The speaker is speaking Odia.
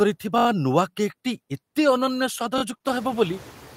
କରିଥିବା ନୂଆ କେକ୍‌ଟି ଏତେ ଅନନ୍ୟ ସ୍ୱାଦଯୁକ୍ତ ହେବ ବୋଲି